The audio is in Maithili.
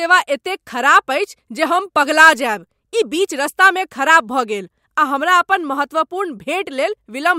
सेवा एतेक खराब अछि जे हम पगला जायब। ई बीच रस्तामे खराब भऽ गेल, आ हमरा अपन महत्वपूर्ण भेँट लेल विलम्ब